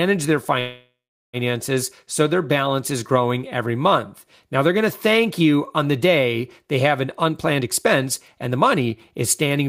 manage their finances so their balance is growing every month. Now, they're going to thank you on the day they have an unplanned expense and the money is standing